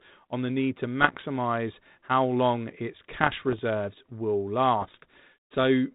on the need to maximize how long its cash reserves will last. So,